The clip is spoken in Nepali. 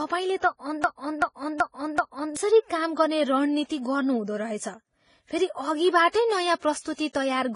तपाईँले त अन्तिम यसरी काम गर्ने रणनीति गर्नुहुँदो रहेछ। फेरि अघिबाटै नयाँ प्रस्तुती तयार